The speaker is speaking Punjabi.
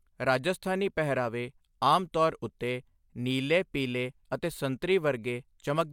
ਰਾਜਸਥਾਨੀ ਪਹਿਰਾਵੇ ਆਮ ਤੌਰ ਉੱਤੇ ਨੀਲੇ, ਪੀਲੇ ਅਤੇ ਸੰਤਰੀ ਵਰਗੇ ਚਮਕਦਾਰ